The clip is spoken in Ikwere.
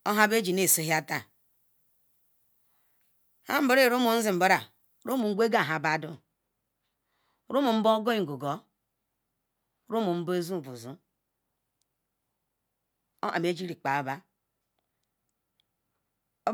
ohan begin noso ya tan an rumu zimbra rumon gugal han badon rumun bogongugo rumun bozon bozan obo a megerikpa ba obo